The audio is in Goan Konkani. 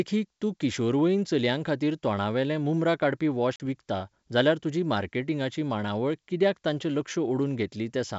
देखीक, तूं किशोरवयीन चल्यांखातीर तोंडावेलें मुमरां काडपी वॉश विकता, जाल्यार तुजी मार्केटिंगाची मांडावळ कित्याक तांचे लक्ष ओडून घेतली तें सांग.